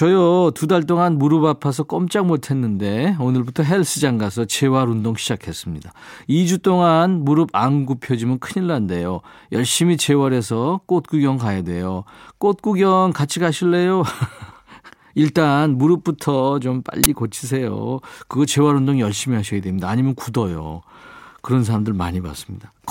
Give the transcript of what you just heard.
저요, 두 달 동안 무릎 아파서 꼼짝 못했는데, 오늘부터 헬스장 가서 재활 운동 시작했습니다. 2주 동안 무릎 안 굽혀지면 큰일 난대요. 열심히 재활해서 꽃 구경 가야 돼요. 꽃 구경 같이 가실래요? 일단 무릎부터 좀 빨리 고치세요. 그거 재활 운동 열심히 하셔야 됩니다. 아니면 굳어요. 그런 사람들 많이 봤습니다.